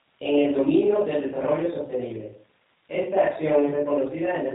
En el dominio del desarrollo sostenible, esta acción es reconocida en las